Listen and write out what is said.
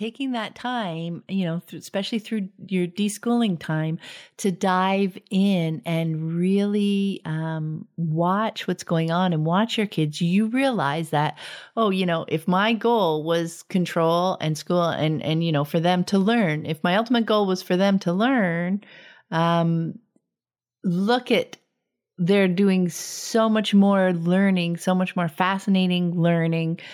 taking that time, you know, th- especially through your deschooling time, to dive in and really um, watch what's going on and watch your kids, you realize that oh, you know, if my goal was control and school and and you know for them to learn, if my ultimate goal was for them to learn, um, look at they're doing so much more learning, so much more fascinating learning,